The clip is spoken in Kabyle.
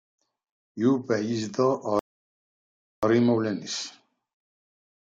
Yuba yezdeɣ ɣer yimawlan-nnes.